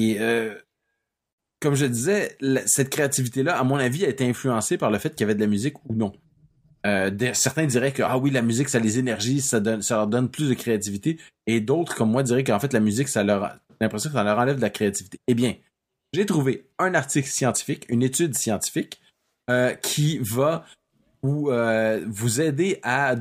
comme je disais, cette créativité-là, à mon avis, a été influencée par le fait qu'il y avait de la musique ou non. certains diraient que ah oui la musique ça les énergie ça ça leur donne plus de créativité et d'autres comme moi diraient qu'en fait la musique ça leur l'impression que ça leur enlève de la créativité. Eh bien, j'ai trouvé un article scientifique, une étude scientifique, euh, qui va euh, vous aider à